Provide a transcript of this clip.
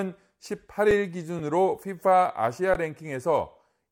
18일 기준으로 FIFA 아시아 랭킹에서